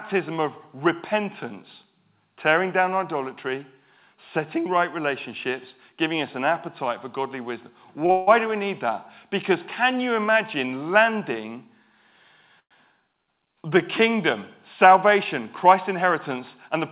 baptism of repentance, tearing down idolatry, setting right relationships, giving us an appetite for godly wisdom. Why do we need that? Because can you imagine landing the kingdom, salvation, Christ's inheritance, and the